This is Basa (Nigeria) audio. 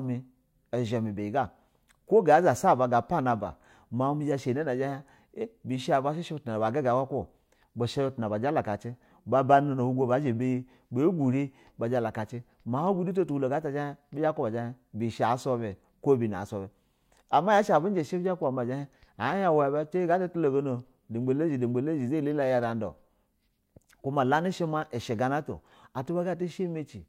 mi mizhɛ mɛ bayɛ ga oko ga zasa bag a pani. Aba mulmi zha hin bishi mi shesh ba gugo kaka a bishɛ butu na ba jalako cin ba buna na ohi go ba zha ba pai ba zha ba gure ba jala kaki maubu du to tuhulo gana at azha hin bishɛ a subɛ, ama ama ko bino asubi sha shi ama bu jishi a zha hin a zha a hin ci ba gana otulongono doblozhi doblozhi izayi eldele ɛri a do ulani shɛ ma shɛ ga na ato atu bag a tishɛ amaci.